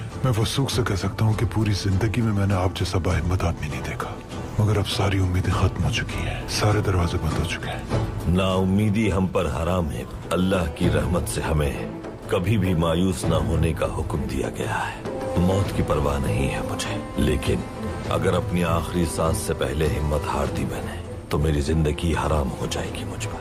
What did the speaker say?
मैं वो सुख से कह सकता हूँ कि पूरी जिंदगी में मैंने आप जैसा बाहिम्मत आदमी नहीं देखा मगर अब सारी उम्मीदें खत्म हो चुकी हैं सारे दरवाजे बंद हो चुके हैं ना उम्मीदी हम पर हराम है अल्लाह की रहमत से हमें कभी भी मायूस ना होने का हुक्म दिया गया है मौत की परवाह नहीं है मुझे लेकिन अगर अपनी आखिरी सांस से पहले हिम्मत हार दी मैंने तो मेरी जिंदगी हराम हो जाएगी मुझ